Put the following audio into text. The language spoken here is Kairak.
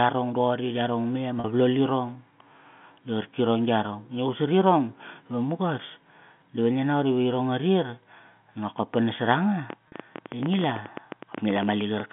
yarong doqori yarong me ama valol irong. Di qarkanga yarong, ngi qut sarirong, ve mugas, dive ngia naqot ive irong ngari ir, nokop pa nasaranga, i ngi la, kop ngi la ma ligarka